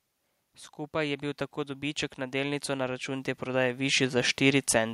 Skupaj je bil tako dobiček na delnico na račun te prodaje višji za štiri